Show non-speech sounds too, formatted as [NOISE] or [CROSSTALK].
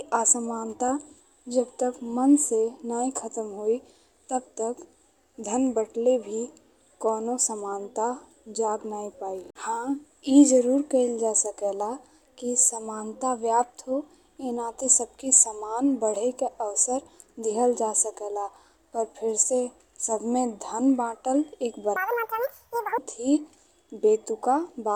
असमानता जब तक मन से नहीं खत्म होई तब तक धन बदलले भी काउनो समानता जग नहीं पाई। हाँ ई जरूर कइल जा सकेला कि समानता व्याप्त हो एह नाते सबके समान बढ़े के अवसर दिआल जा सकेला पर फिर से सबमें धन बदल [NOISE] एक बराबर मात्रा में ई बहुत ही बेतुका